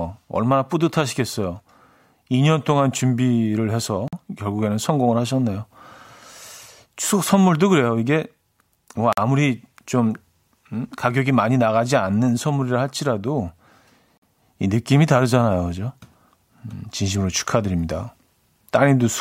얼마나 뿌듯하시겠어요. 2년 동안 준비를 해서 결국에는 성공을 하셨네요. 추석 선물도 그래요. 이게 뭐 아무리 좀 음, 가격이 많이 나가지 않는 선물이라 할지라도 이 느낌이 다르잖아요. 그죠? 음, 진심으로 축하드립니다. 따님도